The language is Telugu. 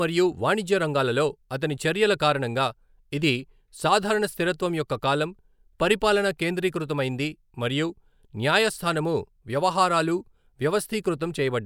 మరియు వాణిజ్య రంగాలలో అతని చర్యల కారణంగా, ఇది సాధారణ స్థిరత్వం యొక్క కాలం, పరిపాలన కేంద్రీకృతమైంది మరియు న్యాయస్థానము వ్యవహారాలు వ్యవస్థీకృతం చేయబడ్డాయి.